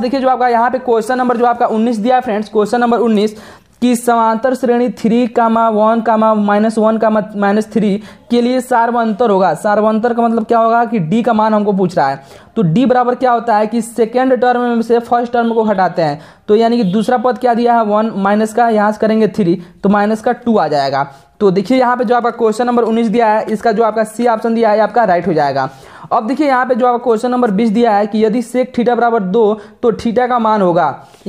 देखिए जो आपका यहाँ पे क्वेश्चन नंबर जो आपका 19 दिया है फ्रेंड्स क्वेश्चन नंबर 19 कि समांतर श्रेणी three comma one comma minus one का माइनस थ्री के लिए सार्वंतर होगा सार्वंतर का मतलब क्या होगा कि डी का मान हमको पूछ रहा है तो डी बराबर क्या होता है कि सेकेंड टर्म में से फर्स्ट टर्म को हटाते हैं तो यानी कि दूसरा पद क्या दिया है वन माइनस का यहाँ से करेंगे थ्री तो माइनस का टू आ जाएगा तो देखिए यहाँ पे जो आपका क्वेश्चन नंबर उन्नीस दिया है इसका जो आपका सी ऑप्शन दिया है आपका राइट हो जाएगा अब देखिए यहाँ पे जो आपका क्वेश्चन नंबर बीस दिया है कि यदि सेक ठीटा बराबर दो तो ठीटा का मान होगा